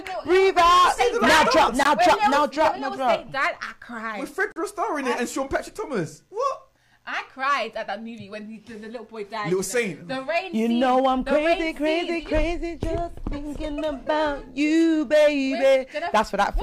breathe out. Now drop, now drop, now drop, now drop. When Died, I cried. With Fredro Starr in it and Sean Patrick Thomas. What? I cried at that movie when the, the, the little boy died. Little Saint. The rain. You scene, know I'm crazy, crazy, crazy, just thinking about you, baby. With, I, That's for that what's,